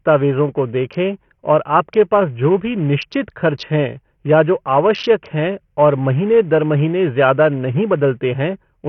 दस्तावेज़ों को देखें और आपके पास जो भी निश्चित खर्च हैं, या जो आवश्यक हैं और महीने दर महीने ज़्यादा नहीं बदलते हैं,